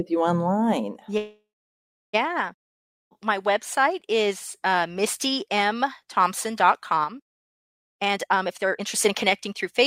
with you online? Yeah. my website is uh, mistymthompson.com. And um, if they're interested in connecting through